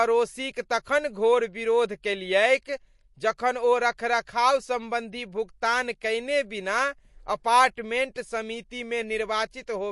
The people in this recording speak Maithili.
पड़ोसीक तखन घोर विरोध कएलियैक जखन ओ रखरखाव सम्बन्धी भुगतान कयने बिना अपार्टमेंट समितिमे निर्वाचित